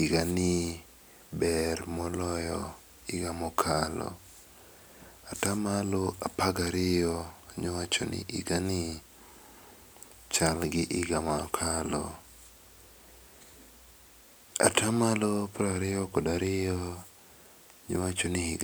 higani ber moloyo hoiga mokalo. Ata malo apar gariyo nowacho ni